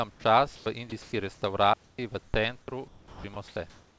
čas v indijski restavraciji v centru, družimo se.